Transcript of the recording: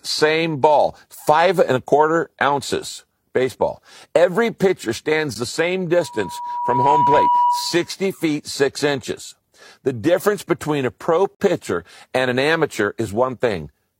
same ball, five and a quarter ounces baseball. Every pitcher stands the same distance from home plate, 60 feet, six inches. The difference between a pro pitcher and an amateur is one thing